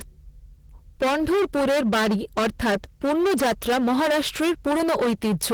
পণ্ঢরপুরের বারী অর্থাৎ পুণ্যযাত্রা মহারাষ্ট্রের পুরনো ঐতিহ্য।